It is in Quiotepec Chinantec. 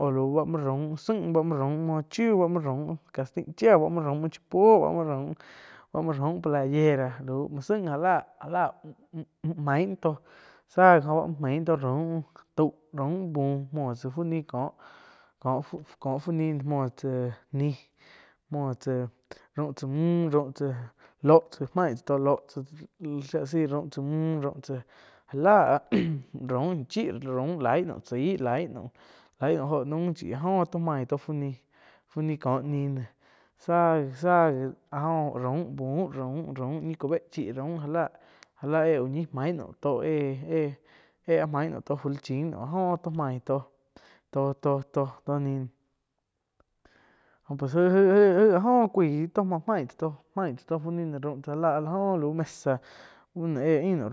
oh aum muo raun zaing, bá muo raum uih chiu muo raum calcetain chai bá muoh raum uin chá puo, bá muo raum playera lauh zain já láh já láh müh müh main náh tóh záh gii oh ba muoh mein náh tóh raum tau, raum bhu muoh tsáh fu ni cóh-cóh fu nih muoh tsá nih, muoh tsá raum tsáh müh lóh tsá main tsá tóh loh tsáh shíah la saih raum tsáh müh raum tsáh já láh raum cíh raum laih naum cháih, laih naum, laih naum óho naum chí, áh joh áh to main fu ni- có ni néh záh gi záh áh gi raum bu raum raum ñi cu béh chíh jáh láh, jáh láh éh úh ñi main naum tóh éh-éh áh main naum tóh fu li chin naum áh joh tóh main toh, tó-tó nih noh jo pues jai-jai áh jóh cuaí tóh main tzá tóh, main tzáh tóh fú nih raum tsá já láh áh la oh lauh mesa bu no éh ain naum